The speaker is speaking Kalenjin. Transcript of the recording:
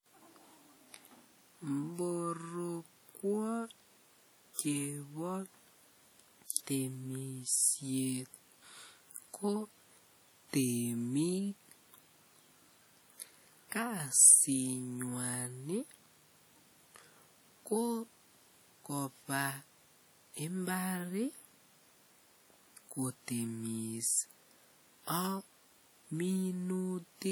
Mborokwo chebo temishet ko temik, kasinywan kokoba imbar kotemis ak minutik